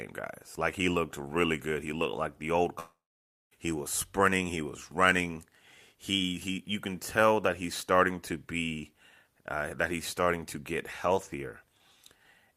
guys. Like he looked really good. He looked like the old He was sprinting. He was running. He he. You can tell that he's starting to be, uh, that he's starting to get healthier,